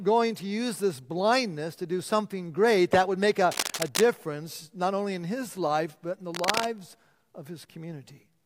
going to use this blindness to do something great that would make a, a difference, not only in his life, but in the lives of his community.